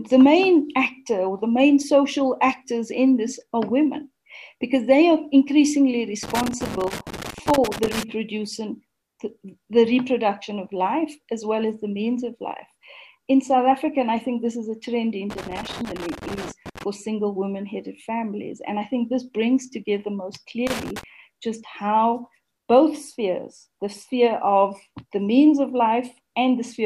the main actor or the main social actors in this are women because they are increasingly responsible for the reproduction, the, the reproduction of life as well as the means of life. In South Africa, and I think this is a trend internationally, is for single women headed families. And I think this brings together most clearly just how both spheres, the sphere of the means of life and the sphere